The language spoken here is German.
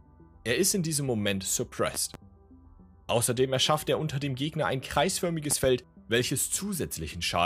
Er ist in diesem Moment suppressed. Außerdem erschafft er unter dem Gegner ein kreisförmiges Feld, welches zusätzlichen Schaden